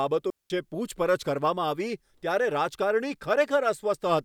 બાબતો વિશે પૂછપરછ કરવામાં આવી ત્યારે રાજકારણી ખરેખર અસ્વસ્થ